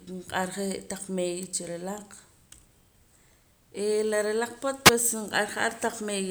nq'ar ja je' taq meeya chiralaq la ralaq po't nq'arja ar taq meeya